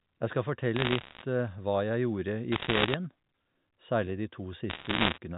Jeg skal fortelle litt hva jeg gjorde i ferien, særlig de to siste ukene.